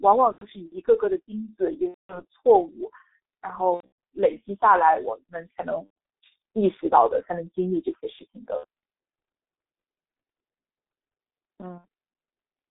往往是一个个的钉子，一错误，然后累积下来，我们才能意识到的，才能经历这些事情的。嗯